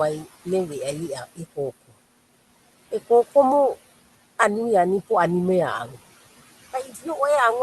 emai lau e'u e'ai ekoko, ekoko mo aniu eani puo aunimai agu. Iviaoi o'oae